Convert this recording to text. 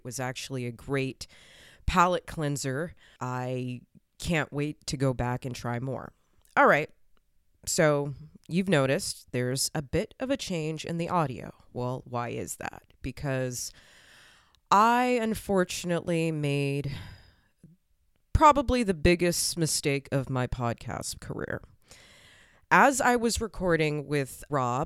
was actually a great palate cleanser. I can't wait to go back and try more. All right. So, you've noticed there's a bit of a change in the audio. Well, why is that? Because I unfortunately made probably the biggest mistake of my podcast career. As I was recording with Rob,